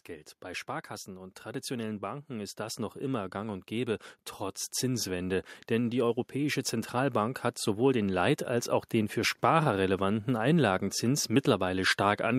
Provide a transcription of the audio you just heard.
Bei Sparkassen und traditionellen Banken ist das noch immer gang und gäbe, trotz Zinswende. Denn die Europäische Zentralbank hat sowohl den Leit- als auch den für Sparer relevanten Einlagenzins mittlerweile stark